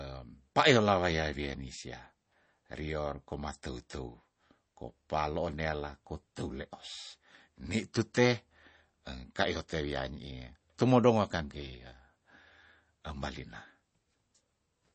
payo lah waya wianisia rior koma teu teu kopaloon neala koteu leos nitute engkayo tewia nyiih tumodong wakangkei yah embalina.